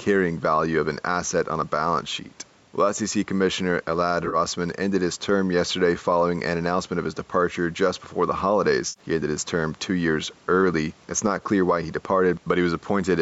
carrying value of an asset on a balance sheet. Well, SEC Commissioner Elad Roisman ended his term yesterday following an announcement of his departure just before the holidays. He ended his term two years early. It's not clear why he departed, but he was appointed